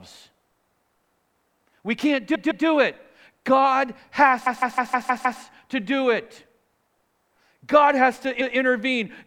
We can't do it. God has to do it. God has to intervene.